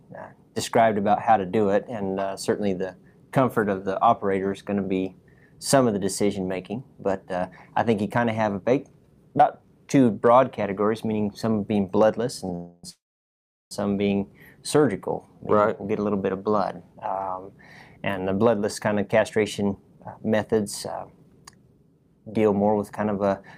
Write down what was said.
uh, described about how to do it, and uh, certainly the comfort of the operator is going to be some of the decision making. But uh, I think you kind of have about two broad categories, meaning some being bloodless and some being surgical. Right. We'll get a little bit of blood. Um, and the bloodless kind of castration uh, methods uh, deal more with kind of a,